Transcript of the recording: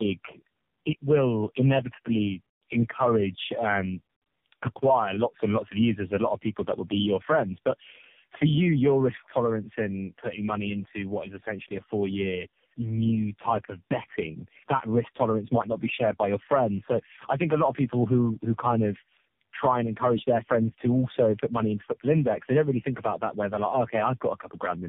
big it will inevitably encourage and acquire lots and lots of users, a lot of people that would be your friends. But for you, your risk tolerance in putting money into what is essentially a four year new type of betting, that risk tolerance might not be shared by your friends. So I think a lot of people who, who kind of try and encourage their friends to also put money into Football Index. They don't really think about that where they're like, okay, I've got a couple grand